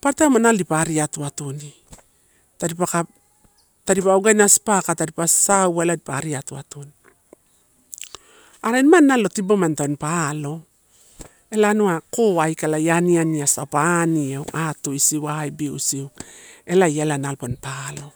Papara taimuai nalo dipa ariatuatuni tadipa ka, tadipa wagara sipaka aka tadipa saua ela dipa ari atuatuni. Are nimani nalo tibomani tampa alo ela anua koa aikala ia aniani aga, pa anieu, otuiisiu, aibuisiu ela ia ela